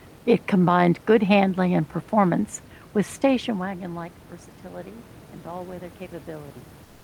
It combined good handling and performance with station wagon-like versatility and all-weather capability.